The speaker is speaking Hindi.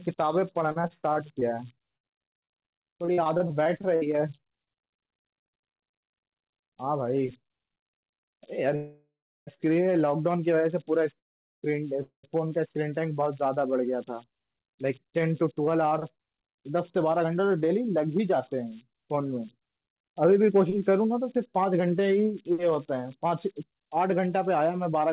किताबें पढ़ना स्टार्ट किया है थोड़ी आदत बैठ रही है हाँ भाई अरे यार स्क्रीन लॉकडाउन की वजह से पूरा स्क्रीन फोन का स्क्रीन टाइम बहुत ज्यादा बढ़ गया था like ten to twelve hours दस से बारह घंटे तो डेली लग ही जाते हैं फोन अभी भी कोशिश करूँ ना तो सिर्फ पाँच घंटे ही ये होते हैं पाँच आठ घंटा पे आया मैं बारह